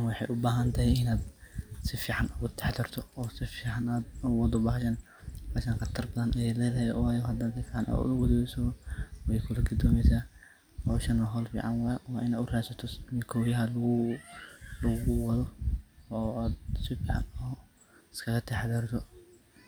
waxay u bahanthay inat sufacan UGA taxadartoh, oo sufican u waatoh bahashan qatartan Aya leedahay oo sufican u wareejisoh, hooshan wa hool fican oo u ratsatoh ini lagu watho oo sufican isgaka taxadartoh .